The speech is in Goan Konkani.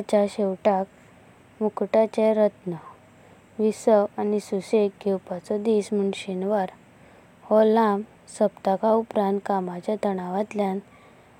शेवटाक मुकुटाचें रत्न! विसावा आनी सुसेघे घेवपाचो। दिस मून शनिवार हो वड साप्ताक उपरांत कामाच्या तनावातल्यां